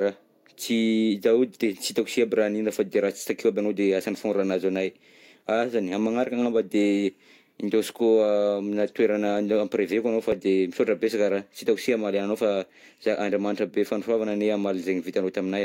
ra, tsy hita hoe, de tsy hitako si aby raha hanina fa de raha sy takeo aby agnao de asany foagna raha nahazo anahy. Azany amy manaraka angamba de indaosiko aminà toerana, ampireveko agnao, fa de misaotra besaka ra, sy hitako si amaliana anao fa za, Andriamanitra be fanisoavana anie hamaly zegny vitanao taminay